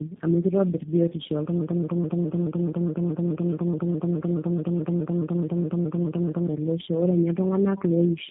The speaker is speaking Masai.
Amu kitobirr biotisho oltung'anak, tolosho. Amu orenye iltung'anak loisho,